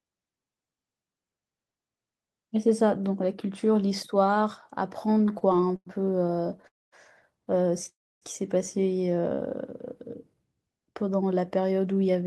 Mais c'est ça, donc la culture, l'histoire, apprendre quoi un peu euh, euh, ce qui s'est passé euh, pendant la période où il y avait